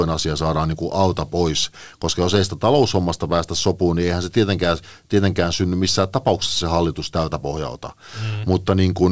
asia saadaan niin kuin alta pois, koska jos ei sitä taloushommasta päästä sopuun, niin eihän se tietenkään, tietenkään synny missään tapauksessa se hallitus tältä pohjalta. Mm. Mutta, niin kuin,